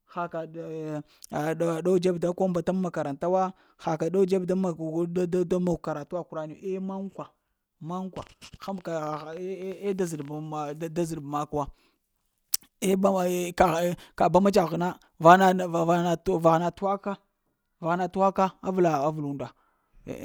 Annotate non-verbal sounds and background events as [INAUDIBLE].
haka nda [HESITATION] ko dow dzeb daŋ ko bataŋ makaranta wa, haka ɗow dzeb daŋ mog da-da dan mog karafuwa kuran wa eh mankwa mankwa mankwa həm ka eh-eh da zəɗ bə da zəɗ ba makwa. [HESITATION] mawa eh kaghe ka bawa matsagh na vanah-vanah ta vahna vahana tuwak ka, vahana tuwak ka avla avəla unda